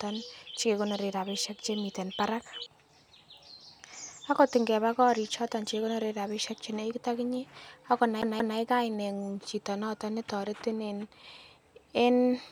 chekekonoren rabisiek chemiten barak akot ingeba korik choton chenegit ak inye akonai kainet ng'ung kotaretin